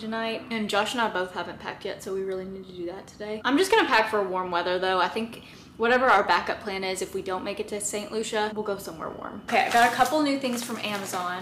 tonight and Josh and I both haven't packed yet so we really need to do that today. I'm just gonna pack for warm weather though. I think whatever our backup plan is, if we don't make it to St. Lucia, we'll go somewhere warm. Okay, I got a couple new things from Amazon.